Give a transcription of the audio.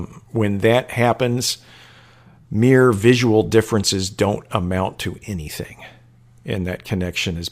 when that happens, mere visual differences don't amount to anything and that connection is